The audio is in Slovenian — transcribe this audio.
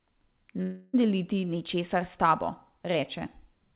deliti ničesar s tabo, reče.